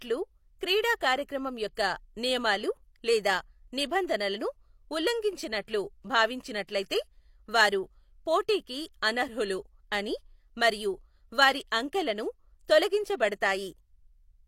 క్రీడా కార్యకమం యొక్క నియమాలు లేదా నిబంధనలను ఉల్లంఘించినట్లు భావించినట్లయితే, వారు పోటీకి అనర్హులు అని మరియు వారి అంకెలను తొలగించబడతాయి.